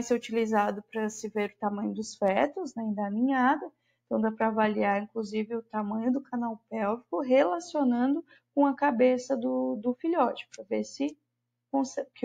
ser utilizado para se ver o tamanho dos fetos né, da ninhada então dá para avaliar, inclusive, o tamanho do canal pélvico relacionando com a cabeça do, do filhote, para ver se, que